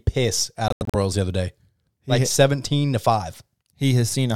piss out of the Royals the other day, like hit, 17 to five. He has seen